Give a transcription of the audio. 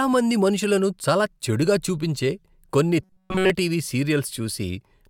మంది మనుషులను చాలా చెడుగా చూపించే కొన్ని తమిళ టీవీ సీరియల్స్ చూసి